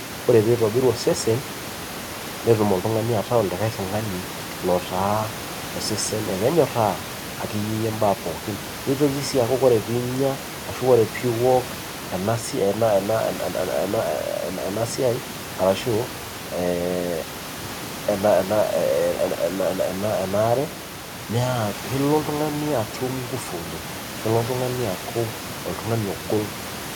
ore pee eitobir osesen, netum oltungani ataa olikae tungani lotaa osesen akenyoraa ekeyie imbaa pookin. nitoki sii aku ore piinyia. arashu ore pee iok ena sai arashu ee nena ena ena are niaku, naa kelo oltungani atum ngufu, kelo oltungani aaku oltungani ogol.